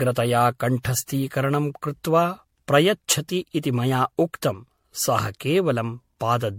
समग्रतया कण्ठस्थीकरणं कृत्वा प्रयच्छति इति मया उक्तं सः केवलं